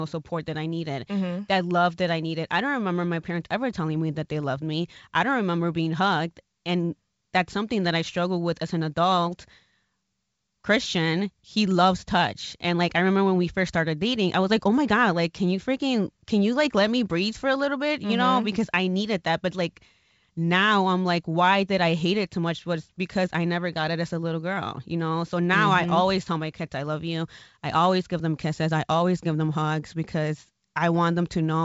support that I needed, mm-hmm. that love that I needed. I don't remember my parents ever telling me that they loved me. I don't remember being hugged. And that's something that I struggle with as an adult. Christian, he loves touch. And like I remember when we first started dating, I was like, "Oh my god, like can you freaking can you like let me breathe for a little bit?" You mm-hmm. know, because I needed that. But like now I'm like, why did I hate it so much? Was because I never got it as a little girl, you know? So now mm-hmm. I always tell my kids, I love you. I always give them kisses. I always give them hugs because I want them to know